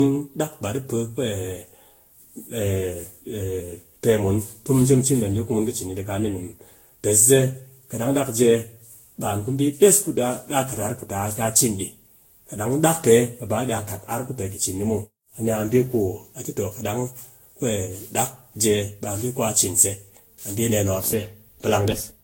dak ba di pe pe ku tɨ, mu ji mu ci mee bii ku mun kɨ ci ni kaa dee ni muw. Pe sɨse kat dang dak jee ɓe an ku des ku daa dom pe taa cin di. kat dang dakn pe ba iya kat ar ku pe ki ci ni muw. A ni bii ku a tɨ to kat dang dak jee ɓe a ni a bii ku a cin se, a bii dee mop se, mu plang des